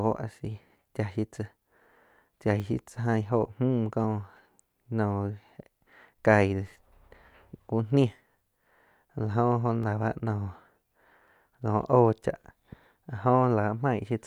kóh a si cha shiu tzá aing óho müh có noh cai dó úh nih la jo óh la báh nóh, kóh óh cháa áh jo la maig shiu ta